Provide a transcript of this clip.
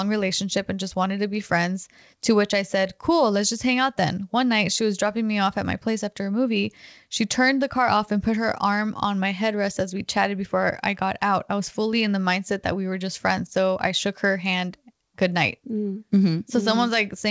relationship and just wanted to be friends, to which I said, "Cool, let's just hang out then." One night, she was dropping me off at my place after a movie. She turned the car off and put her arm on my headrest as we chatted before I got out. I was fully in the mindset that we were just friends, so I shook her hand good night. Mm. Mm-hmm. So mm-hmm. someone's like saying